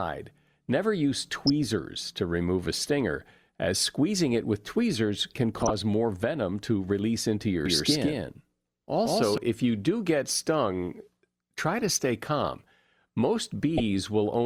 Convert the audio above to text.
side. Never use tweezers to remove a stinger, as squeezing it with tweezers can cause more venom to release into your skin. Also, if you do get stung, try to stay calm. Most bees will